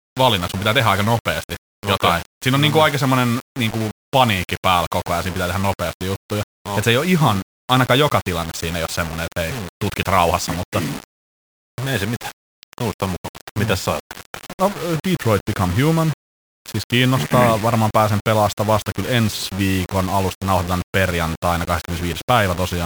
valinnat, sun pitää tehdä aika nopeasti okay. jotain. Siinä on okay. No niinku niin kuin, aika semmoinen niin kuin paniikki päällä koko ajan, siinä pitää tehdä nopeasti juttuja. Okay. No. Että se ei ole ihan ainakaan joka tilanne siinä ei ole semmoinen, että hei, mm. tutkit rauhassa, mutta... ei se mitään. Kuulostaa mukavalta. Mitä no. sä oot No, Detroit Become Human. Siis kiinnostaa. Varmaan pääsen pelaasta vasta kyllä ensi viikon alusta. Nauhoitetaan perjantaina 25. päivä tosiaan,